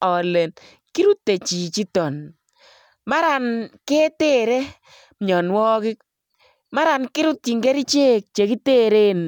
ole kirute chichiton maran ketere mionuokik maran kirutchin kerichek chekiteren